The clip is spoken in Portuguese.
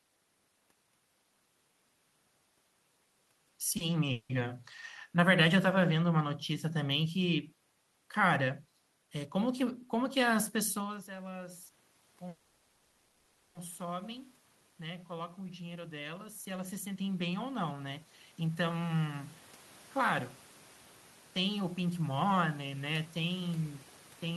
Sim, amiga. Na verdade, eu estava vendo uma notícia também que. Cara, É, como que, como que as pessoas elas consomem, né, colocam o dinheiro delas, se elas se sentem bem ou não, né? Então, claro, tem o Pink Money, né? Tem, tem,